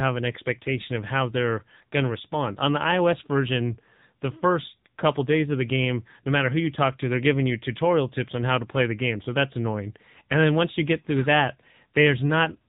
have an expectation of how they're going to respond. On the iOS version, the first couple days of the game, no matter who you talk to, they're giving you tutorial tips on how to play the game. So that's annoying. And then once you get through that, there's not